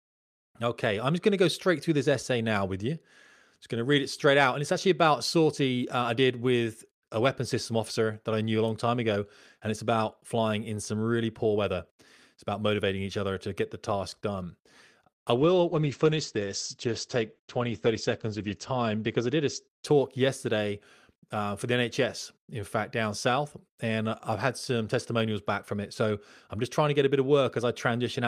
Okay, I'm just going to go straight through this essay now with you. Just going to read it straight out, and it's actually about sortie uh, I did with a weapon system officer that I knew a long time ago, and it's about flying in some really poor weather. It's about motivating each other to get the task done. I will, when we finish this, just take 20, 30 seconds of your time because I did a talk yesterday uh, for the NHS, in fact, down south, and I've had some testimonials back from it. So I'm just trying to get a bit of work as I transition